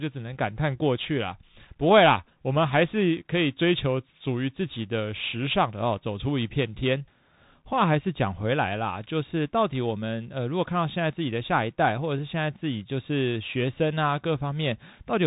就只能感叹过去了。不会啦，我们还是可以追求属于自己的时尚的哦，走出一片天。话还是讲回来啦，就是到底我们呃，如果看到现在自己的下一代，或者是现在自己就是学生啊，各方面，到底